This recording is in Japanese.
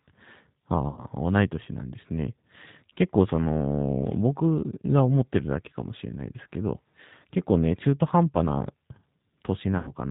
ああ、同い年なんですね。結構その、僕が思ってるだけかもしれないですけど、結構ね、中途半端な年なか